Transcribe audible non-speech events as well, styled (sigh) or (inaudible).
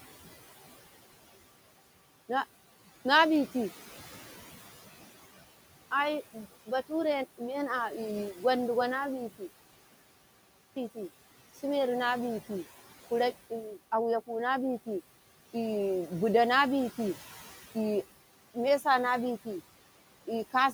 (hesitation) na biti (hesitation) ai bature (hesitation) gwandugo na biti nabiti, sumeri na biti kere, auyaku na biti (hesitation) bido na biti (hesitation) .mesa na biti (hesitation) kasa